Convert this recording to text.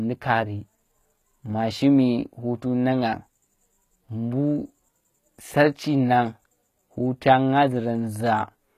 nu kari ma shimi hutu nang nga mbu̱ sarchi nang hutan nga zuran za